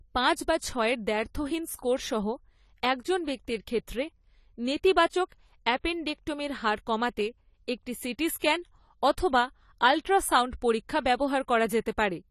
পাঁচ বা ছয় এর দ্ব্যর্থহীন স্কোর সহ একজন ব্যক্তির ক্ষেত্রে, নেতিবাচক অ্যাপেণ্ডেক্টমির হার কমাতে একটি সিটি স্ক্যান অথবা আল্ট্রাসাউণ্ড পরীক্ষা ব্যবহার করা যেতে পারে।